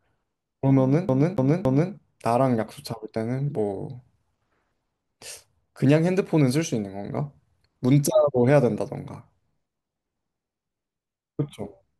그러면은 나랑 약속 잡을 때는 뭐 그냥 핸드폰은 쓸 수 있는 건가? 문자로 해야 된다던가. 그렇죠.